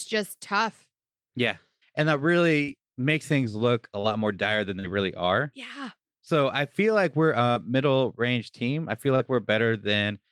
just tough. Yeah. And that really makes things look a lot more dire than they really are. Yeah. So I feel like we're a middle range team. I feel like we're better than